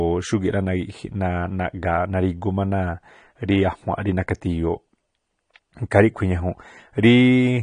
xúgi̱ꞌ rá nagi̱ꞌji̱ naaꞌ- na̱ga̱a̱- nari̱gu má náa̱ ajua̱nꞌ rí nakha̱ti̱yo̱o̱ꞌ ikhaa ríkhui̱ ̱ñajuunꞌ. Ríí